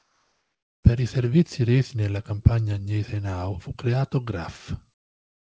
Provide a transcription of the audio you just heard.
Per i servizi resi nella campagna Gneisenau fu creato "graf".